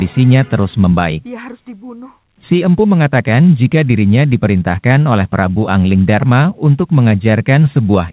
kondisinya terus membaik. Dia harus dibunuh. Si Empu mengatakan jika dirinya diperintahkan oleh Prabu Angling Dharma untuk mengajarkan sebuah